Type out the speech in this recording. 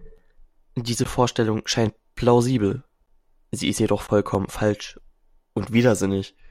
Diese Vorstellung scheint plausibel, sie ist jedoch vollkommen falsch und widersinnig.